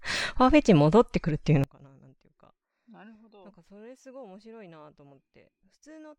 ファーフェッチに戻ってくるっていうのかな、なんていうか。なるほど。なんかそれすごい面白いなと思って。普通の